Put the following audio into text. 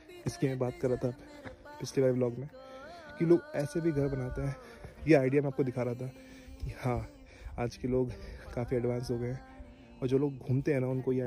इसकी मैं बात कर रहा था पिछले वाले ब्लॉग में कि लोग ऐसे भी घर बनाते हैं ये आइडिया मैं आपको दिखा रहा था कि हाँ आज के लोग काफ़ी एडवांस हो गए हैं और जो लोग घूमते हैं ना उनको ये